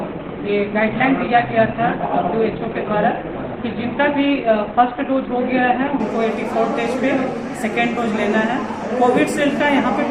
ये गाइडलाइन दिया गया था डब्ल्यू एच के द्वारा कि जिनका भी फर्स्ट डोज हो गया है उनको 84 डेज पे सेकेंड डोज लेना है कोविड सेल का यहाँ पे